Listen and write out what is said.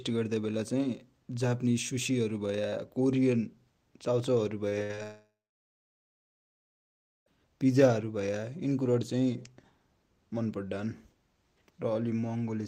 गर्ने बेला Japanese sushi हरु कोरिएन चाउचाउ हरु भया, पिजा हरु भया, यिनि कुरा चाहि मन पड्डान ।